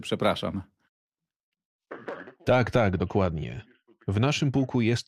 przepraszam. Tak, tak, dokładnie. W naszym pułku jest